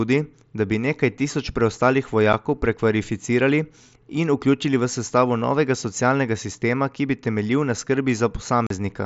tudi, da bi nekaj tisoč preostalih vojakov prekvalificirali in vključili v sestavo novega socialnega sistema, ki bi temeljil na skrbi za posameznika.